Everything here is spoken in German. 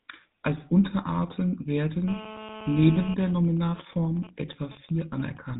Als Unterarten werden neben der Nominatform etwa vier anerkannt.